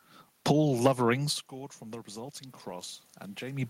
Paul Lovering scored from the resulting cross and Jamie Bain